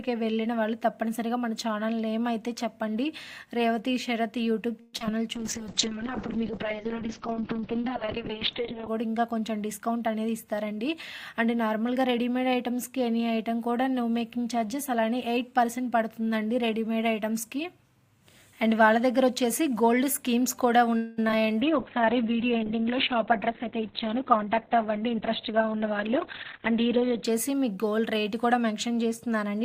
వెళ్ళిన వాళ్ళు తప్పనిసరిగా మన ఛానల్ నేమ్ అయితే చెప్పండి రేవతి శరత్ యూట్యూబ్ ఛానల్ చూసి వచ్చామని అప్పుడు మీకు ప్రైజ్లో డిస్కౌంట్ ఉంటుంది అలాగే వేస్టేజ్లో కూడా ఇంకా కొంచెం డిస్కౌంట్ అనేది ఇస్తారండి అండ్ నార్మల్గా రెడీమేడ్ ఐటమ్స్కి ఎనీ ఐటమ్ కూడా నో మేకింగ్ ఛార్జెస్ అలానే ఎయిట్ పర్సెంట్ పడుతుందండి రెడీమేడ్ ఐటమ్స్కి అండ్ వాళ్ళ దగ్గర వచ్చేసి గోల్డ్ స్కీమ్స్ కూడా ఉన్నాయండి ఒకసారి వీడియో ఎండింగ్లో షాప్ అడ్రస్ అయితే ఇచ్చాను కాంటాక్ట్ అవ్వండి ఇంట్రెస్ట్గా ఉన్న వాళ్ళు అండ్ ఈరోజు వచ్చేసి మీకు గోల్డ్ రేట్ కూడా మెన్షన్ చేస్తున్నానండి